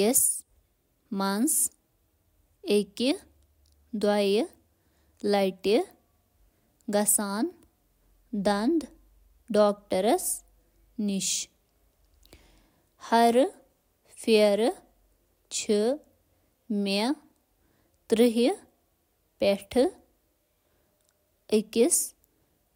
یَس منٛز دۄیہِ لَٹہِ دنٛدن ہِنٛدِس ڈاکٹرَس نِش گژھان بہٕ چھُس/چھَس تَتہِ. نَمتھ. ترٕہ